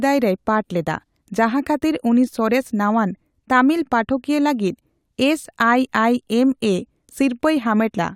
ᱨᱮᱭ ᱯᱟᱴᱷ ᱞᱮᱫᱟ, ᱡᱟᱦᱟᱸ ᱠᱷᱟᱹᱛᱤᱨ ᱩᱱᱤ ᱥᱚᱨᱮᱥ ᱱᱟᱣᱟᱱ ᱛᱟᱹᱢᱤᱞ ᱯᱟᱴᱷᱚᱠᱤᱭᱟᱹ ᱞᱟᱹᱜᱤᱫ ᱮᱥᱹᱟᱭᱹᱟᱭᱹᱮᱢ ᱮ ᱥᱤᱨᱯᱟᱹᱭ ᱦᱟᱢᱮᱴ ᱞᱮᱫᱟ